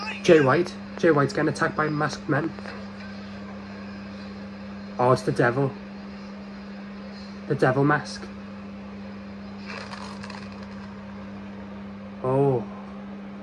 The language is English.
Jay White. Jay White's getting attacked by masked men. Oh, it's the devil. The devil mask. Oh.